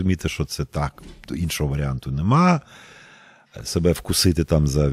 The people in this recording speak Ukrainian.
зрозуміти, що це так, іншого варіанту нема. Себе вкусити там за